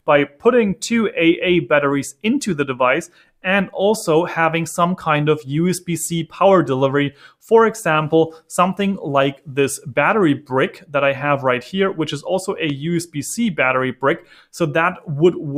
by putting two AA batteries into the device and also having some kind of USB-C power delivery. For example, something like this battery brick that I have right here, which is also a USB-C battery brick. So that would